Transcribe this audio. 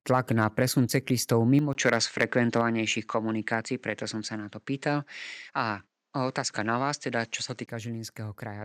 tlak na presun cyklistov mimo čoraz frekventovanejších komunikácií, preto som sa na to pýtal. A Otázka na vás, teda čo sa týka Žilinského kraja.